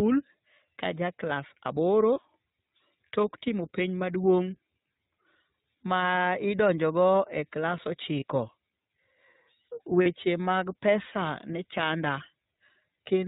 kaja klas aboro. Tok timo penj maduong', ma idonjo go e klas ochiko. Weche mag pesa ne chanda. Kendo